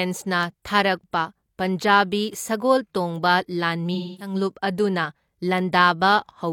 ꯂꯣꯔꯦꯟꯁꯅ ꯊꯥꯔꯛꯄ ꯄꯟꯖꯥꯕꯤ ꯁꯒꯣꯜ ꯇꯣꯡꯕ ꯂꯥꯟꯃꯤ ꯁꯪꯂꯨꯞ ꯑꯗꯨꯅ ꯂꯥꯟꯗꯥꯕ